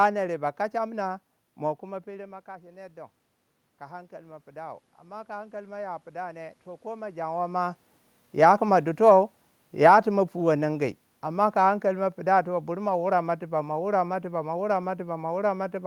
yanere ba kacha mina, mo kuma fer ma kachi nere don, ka hankali mo pidau. Aman ka hankali mo ya pidau ne to ko ko ma janwa ma, ya ku ma dutau, yatimu fuwai ningu. Aman ka hankali mo pidau tiba bur mo wurei mo tiba mo wurei mo tiba mo wurei mo tiba mo wurei mo tiba.